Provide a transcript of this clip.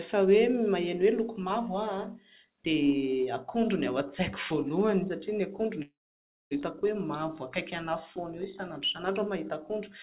rehefa hoe maheno hoe loko mavo aho a, dia akondro no ao an-tsaiko voalohany satria ny akondro no hitako hoe mavo akaiky anahy foana eo, isan'andro isan'andro aho mahita akondro.